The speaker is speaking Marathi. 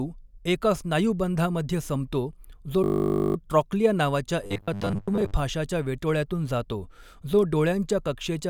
एका स्नायुबंधामध्ये संपतो जो ट्रॉक्लिया नावाच्या एका तंतुमय फाशाच्या वेटोळ्यातून जातो, जो डोळ्यांच्या कक्षेच्या